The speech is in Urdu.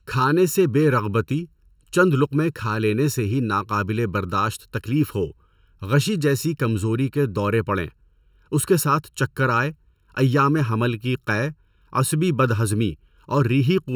کھانے سے بے رغبتی، چند لقمے کھا لینے سے ہی ناقابل برداشت تکلیف ہو، غشی جیسی کمزوری کے دورے پڑیں، اس کے ساتھ چکر آئے، ایام حمل کی قے، عصبی بدہضمی اور ریحی